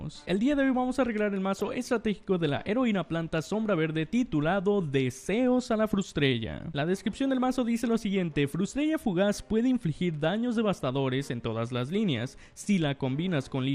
El día de hoy vamos a arreglar el mazo estratégico de la heroína planta sombra verde titulado Deseos a la Frustrella La descripción del mazo dice lo siguiente Frustrella fugaz puede infligir daños devastadores en todas las líneas Si la combinas con